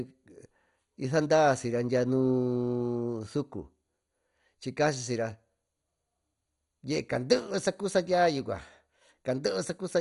i saandaa sira dya ñuú suucu chicachi syira caandeery saa cubi saa dya